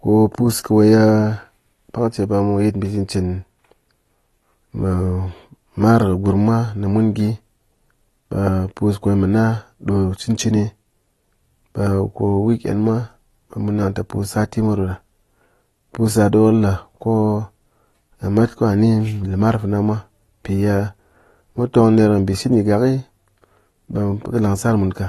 Po pus ko ye pakce be mu yit mbicɨcɨn me mar gurm mwa ko mun gyi, be pus koye mɨna do cɨn cɨni be ko week end mwa be mu nang nte par sati ɗoda, pus da ɗo le ko ghá met ko ghá ni lɨmar funa mwa npi ye mu tong ner kɨ mbɨshit de gak kɨ be kɨ lang sar mun ka,